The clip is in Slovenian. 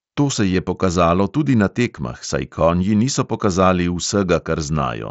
To se je pokazalo tudi na tekmah, saj konji niso pokazali vsega, kar znajo.